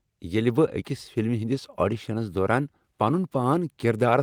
ییٚلہ بہٕ أکس فلمہ ہٕندس آڈیشنس دوران پنن پان کردارس